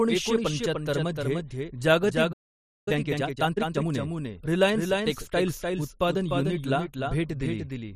एकोणीसशे पंचात्तर मध्ये, जागतिक बँकेच्या तांत्रिक चमूने 'रिलायन्स टेक्सटाइल्स' उत्पादन युनिटला भेट दिली.